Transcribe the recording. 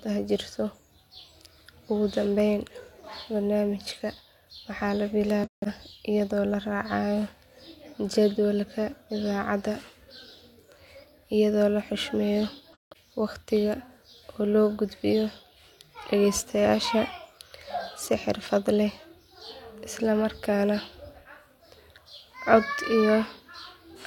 ah jirto ugu dambeyn barnaamijka waxaa la bilaabaa iyadoo la raacayo jadwalka idaacadda iyadoo la xushmeeyo waqtiga oo loo gudbiyo dhageystayaasha si xirfad leh islamarkaana cod iyo